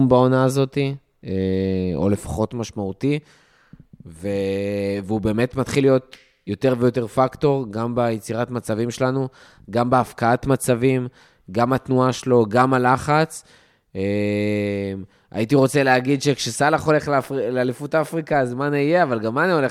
בעונה הזאת, או לפחות משמעותי, ו... והוא באמת מתחיל להיות יותר ויותר פקטור, גם ביצירת מצבים שלנו, גם בהפקעת מצבים, גם התנועה שלו, גם הלחץ. אמ, הייתי רוצה להגיד שכשסאלח הולך לאפר... לאליפות אפריקה, אז מה נהיה, אבל גם מאנה הולך